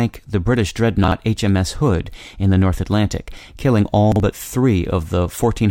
sank the British dreadnought HMS Hood in the North Atlantic, killing all but three of the